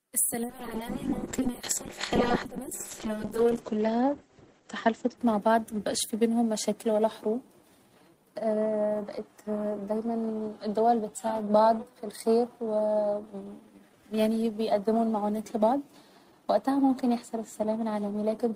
السلام العالمي ممكن يحصل في حالة واحدة بس لو الدول كلها تحالفت مع بعض مبقاش بينهم مشاكل ولا حروب بقت دايما الدول بتساعد بعض في الخير و يعني بيقدموا المعونات لبعض وقتها ممكن يحصل السلام العالمي لكن